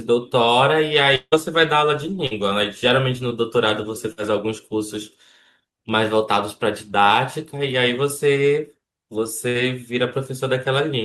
doutora e aí você vai dar aula de língua. Aí, geralmente no doutorado você faz alguns cursos mais voltados para didática e aí você você vira professor daquela